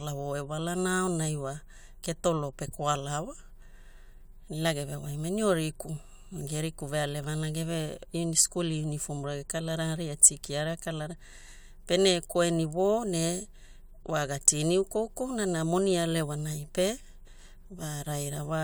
kalavo ewalana aonai wa ketolo pe kwala'a wa. Ne ila gevewaimaina io riku, geriku vealevana geve in school uniform ra gekalarana, aria tea kiara akalarana. Pene koini vo'o ne wa ga tea niu koukouna na moni alewanai pe va'araira wa